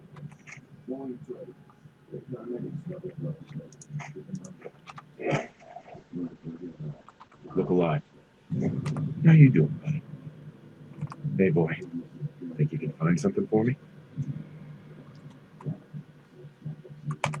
Look alive. How you doing, buddy? Hey, boy. Think you can find something for me?